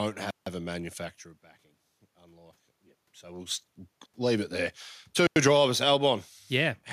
have a manufacturer backing. Unlike, yep. So we'll leave it there. Two drivers, Albon. Yeah,